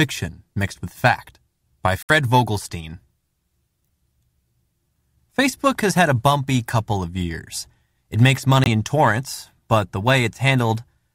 fiction mixed with fact by Fred Vogelstein. Facebook has had a bumpy couple of years. It makes money in torrents, but the way it's handled,